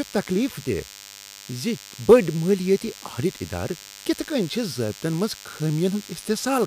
تکلیف دہ زِ بٔڈۍ مالیٲتی آڈٹ ادارٕ کتھہٕ کٔنۍ چھِ ضٲبطن منٛز خامین ہنٛد استحصال